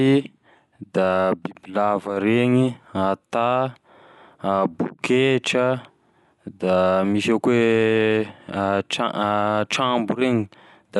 da bibilava regny, anta, a boketra, da misy avao koa e a tramb- trambo reny da